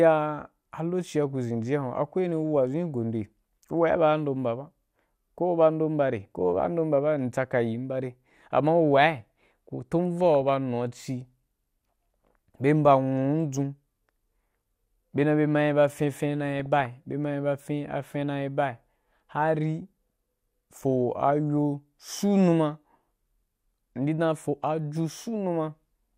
a lokoci a ku zhen ci wa hunwa akwai wuwa dzun gin gondo’i, awuwa ri ba ndo mba ba, ko ku ba ndo mba re ko ku ba ndo mba ba m tsaka yīn di ba deí amma wuwai ku tun ro a ku ba nuwa cí be mba nwun dzun, be dan be ma ba fin, fin nai bai, be ma ba fin fin nai bai hari fo ayo su numa ndi dan rifo aju su numa